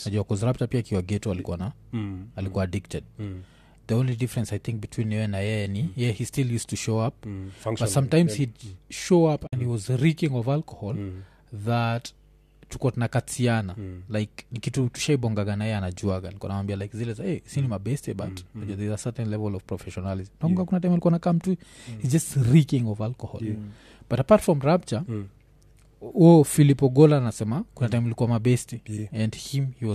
rapture pia akiwa geto alikuwa na mm. alikuwa mm. addicted mm the only difference i think between yewe na yeye ni mm. yeah he still used to show up mm. but sometimes yeah. he'd mm. show up and mm. he was reeking of alcohol mm. that tuko tunakatiana mm. like nikitu tushaibongaga naye anajuaga nilikuwa like zile za hey, eh, si ni mm. mabeste but mm. mm. there's a certain level of professionalism nakumbuka yeah. kuna time alikuwa nakam tu mm. is just reeking of alcohol yeah. but apart from rapture mm o philipo gola anasema kuna mm. time ilikuwa mabesti yeah. and him he